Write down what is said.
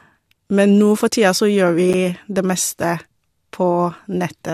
Men nå for tida så gjør vi det meste på nettet,